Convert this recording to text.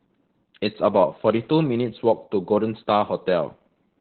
it's about forty two minutes' walk to Golden Star Hotel